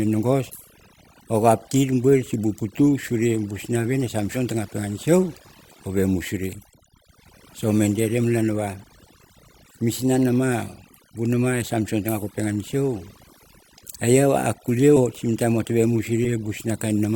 vinagos, or kap vamusur, git te deretir bur sin sim bu putu salu bu sinavon samson pongan sui or vamusur, git te dere malang misana nama samson, bu nama samson